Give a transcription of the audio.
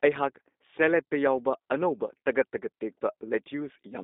ꯑꯩꯍꯥꯛ ꯁꯦꯂꯠꯇ ꯌꯥꯎꯕ ꯑꯅꯧꯕ ꯇꯒꯠ-ꯇꯒꯠ ꯇꯦꯛꯄ ꯂꯦꯇ꯭ꯌꯨꯁ